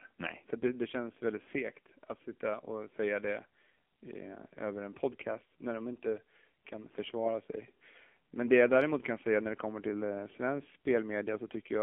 Nej. För det, det känns väldigt fegt att sitta och säga det eh, över en podcast när de inte kan försvara sig. Men det jag däremot kan säga när det kommer till eh, svensk spelmedia så tycker jag,